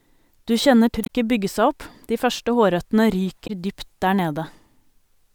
Du kjenner trykket bygge seg opp , de første hårrøttene ryker dypt der nede.